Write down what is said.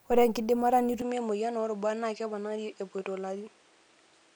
Ore enkidimata nitumie emoyian oorubat naa keponari epoito larin.